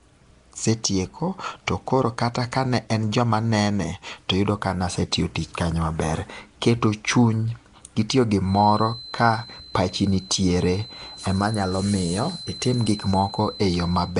asetieko to koro kata ka ne en jo ma nene to yudo ka ne nasetiyo tich kanyo ma ber. Keto chuny gi tiyo gi moro ka pachi nitiere e ma nyalo miyo itim gik moko e yo ma